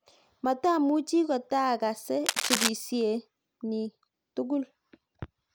matamuchi kotaagase chubisye niee tugul